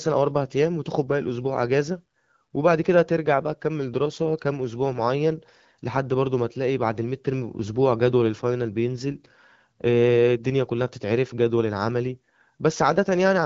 مثلا او اربع ايام وتاخد باقي الاسبوع اجازه وبعد كده ترجع بقى تكمل دراسة كام أسبوع معين لحد برضو ما تلاقي بعد الميد ترم بأسبوع جدول الفاينل بينزل آه، الدنيا كلها بتتعرف جدول العملي بس عادة يعني